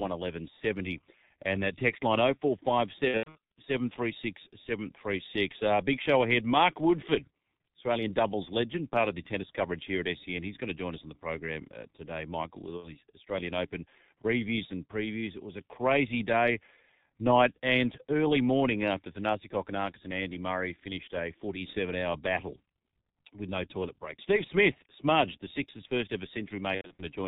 0111 And that text line 0457 736 736. Uh, big show ahead. Mark Woodforde Australian doubles legend, part of the tennis coverage here at SEN. He's going to join us on the program uh, today, Michael, with his Australian Open reviews and previews. It was a crazy day, night, and early morning after Thanasi Kokkinakis and Andy Murray finished a 47 hour battle with no toilet break. Steve Smith, Smudge, the Sixers' first ever century maker, is going to join